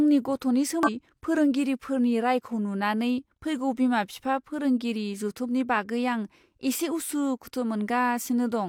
आंनि गथ'नि सोमोन्दै फोरोंगिरिफोरनि रायखौ नुनानै फैगौ बिमा बिफा फोरोंगिरि जथुमनि बागै आं एसे उसुखुथु मोनगासिनो दं।